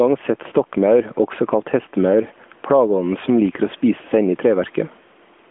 gang sett stokkmaur, også kalt hestemaur, plageånden som liker å spise seg inn i treverket?